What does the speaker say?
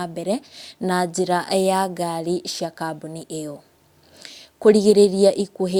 mbere, na njĩra ya ngari cia kambuni ĩyo. Kũrigĩrĩria ikuũ